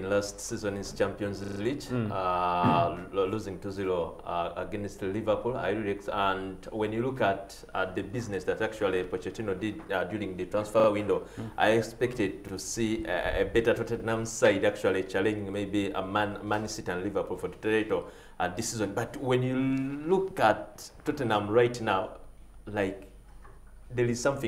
last season in Champions League, mm. Uh, mm. losing 2-0 uh, against Liverpool, I really and when you look at, the business that actually Pochettino did uh, during the transfer window, mm. I expected to see a, a, better Tottenham side actually challenging maybe a Man, Man City and Liverpool for the title uh, this season. But when you look at Tottenham right now, like there is something